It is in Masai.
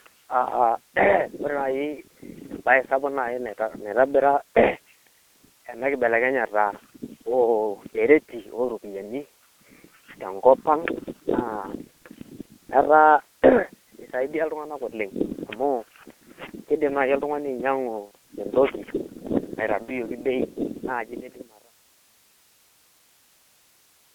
ore nayii ebaye sapuk nayii naitobira ena kibelekenyata oo ereti ooropiyiani tenkop ang' naa etaa eisaidia iltung'anak oleng' amu keidim nayii oltung'ani ainyang'u entoki naitadoyieki bei najii niidim ataa kelotu aifaidiare ninye baadaye